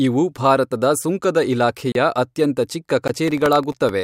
ಇವು ಭಾರತದ ಸುಂಕದ ಇಲಾಖೆಯ ಅತ್ಯಂತ ಚಿಕ್ಕ ಕಚೇರಿಗಳಾಗುತ್ತವೆ.